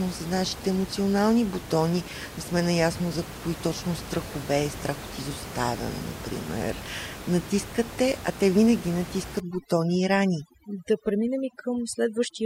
за нашите емоционални бутони, не сме наясно за кои точно страхове, страх от изоставане, поставяме, например. Натискат те, а те винаги натискат бутони и рани. Да преминем и към следващия